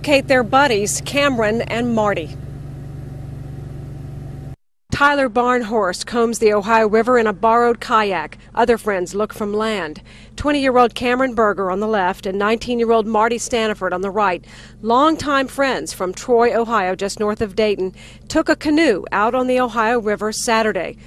locate their buddies, Cameron and Marty. Tyler Barnhorst combs the Ohio River in a borrowed kayak. Other friends look from land. 20 year old Cameron Berger on the left and 19 year old Marty Staniford on the right, longtime friends from Troy, Ohio, just north of Dayton, took a canoe out on the Ohio River Saturday.